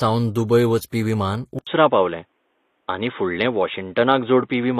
Dubai वचपी विमान उसरा पावलें, आनी फुडलें वॉशिंग्टनाक जोडपी